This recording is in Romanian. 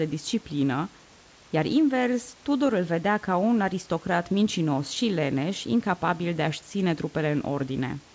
de disciplină, iar invers, Tudor îl vedea ca un aristocrat mincinos și leneș, incapabil de a-și ține trupele în ordine.